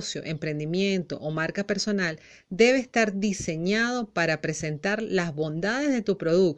emprendimiento o marca personal, debe estar diseñado para presentar las bondades de tu producto